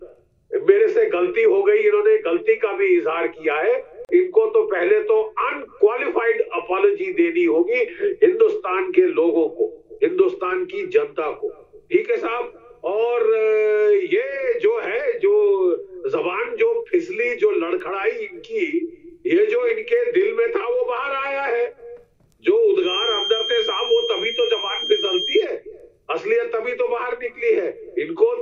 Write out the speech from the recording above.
अंदर मेरे से गलती हो गई इन्होंने गलती का भी इजहार किया है इनको तो पहले तो अनक्वालिफाइड अपॉलोजी देनी होगी हिंदुस्तान के लोगों को हिंदुस्तान की जनता को ठीक है साहब और ये जो है जो जबान जो फिसली जो लड़खड़ाई इनकी ये जो इनके दिल में था वो बाहर आया है जो उद्गार अंदर थे साहब वो तभी तो जबान फिसलती है असलियत तभी तो बाहर निकली है इनको